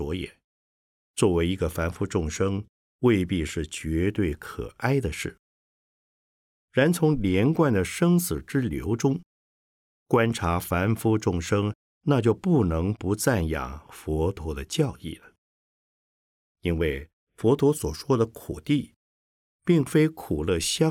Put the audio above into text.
着眼，作为一个凡夫众生，未必是绝对可哀的事。然从连贯的生死之流中观察凡夫众生，那就不能不赞扬佛陀的教义了。因为佛陀所说的苦地，并非苦乐相